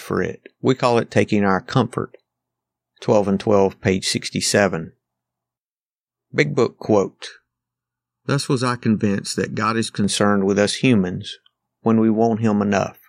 for it. We call it taking our comfort. 12 and 12, page 67. Big Book quote Thus was I convinced that God is concerned with us humans when we want Him enough.